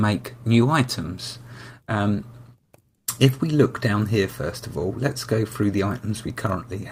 make new items. Um, if we look down here first of all, let's go through the items we currently